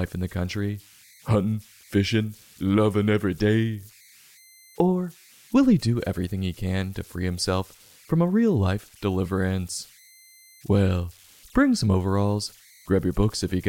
life in the country? Hunting, fishing, loving every day? Or will he do everything he can to free himself from a real life deliverance? Well, bring some overalls, grab your books if you